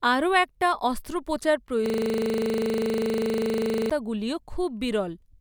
আরও একটা অস্ত্রোপচার প্রয়োজন জটিলতাগুলিও খুব বিরল।